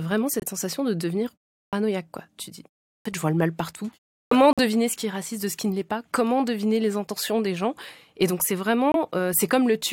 vraiment cette sensation de devenir paranoïaque quoi tu dis fait, je vois le mal partout. Comment deviner ce qui est raciste de ce qui ne l'est pas Comment deviner les intentions des gens Et donc, c'est vraiment, euh, c'est comme le tu